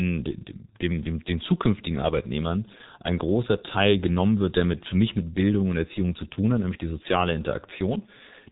den, dem, dem, den zukünftigen Arbeitnehmern ein großer Teil genommen wird, der mit, für mich mit Bildung und Erziehung zu tun hat, nämlich die soziale Interaktion,